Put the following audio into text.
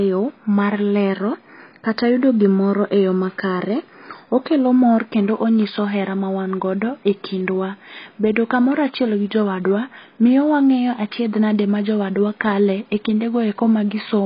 mar lero kata yudo gimoro e yo makare. Okelo mor kendo onyiso hera mawangodo e kindwa. Bedo kamoro achiel gi jowadwa, miyo wang'eyo achiedhnade ma jowadwa kale e kindogoeko ma gisomo